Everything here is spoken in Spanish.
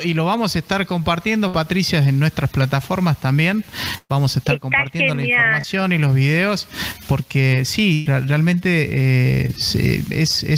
y lo vamos a estar compartiendo, Patricia, en nuestras plataformas también. Vamos a estar compartiendo la información y los videos, porque sí, realmente eh, es,